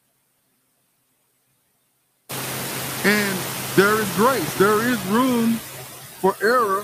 And there is grace, there is room for error